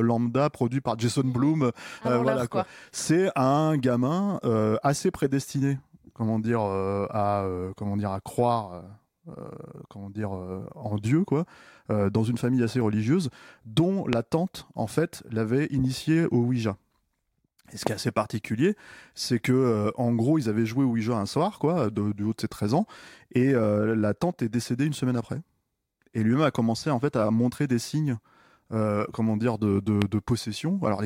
lambda produit par Jason Blum ah, voilà quoi, c'est un gamin assez prédestiné comment dire à comment dire à croire euh, comment dire euh, en Dieu quoi, euh, dans une famille assez religieuse, dont la tante en fait l'avait initié au Ouija. Et ce qui est assez particulier, c'est que en gros, ils avaient joué au Ouija un soir, quoi, du haut de ses 13 ans, et la tante est décédée une semaine après. Et lui-même a commencé en fait à montrer des signes euh, comment dire, de, de, possession. Alors les